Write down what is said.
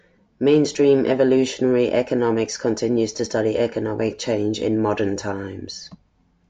Mainstream evolutionary economics continues to study economic change in modern times.